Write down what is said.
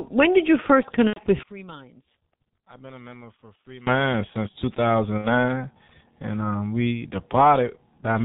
when did you first connect with Free Minds? I've been a member for Free Minds since 2009, and um, we departed by